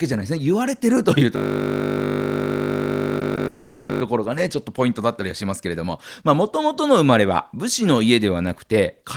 けじゃないですね。言われてるというところがね、ちょっとポイントだったりはしますけれども、まあ、元々の生まれは武士の家ではなくて、